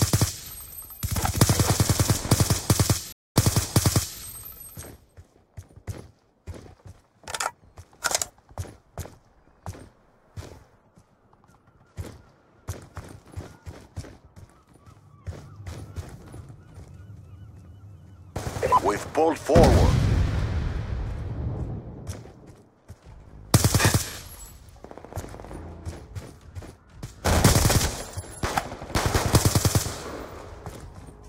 We've pulled forward.